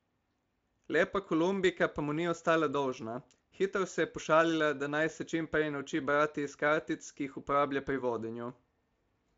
Lepa Kolumbijka pa mu ni ostala dolžna, hitro se je pošalila, da naj se čim prej nauči brati iz kartic, ki jih uporablja pri vodenju.